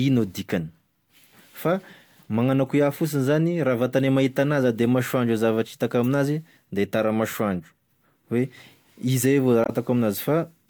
ino e dikany fa magnano akoa iah fosiny zany raha vantagne mahita an'azy ah de masoandro zavatry hitako amin'azy de taramasoandro, hoe izay avao raha fantako amin'azy fa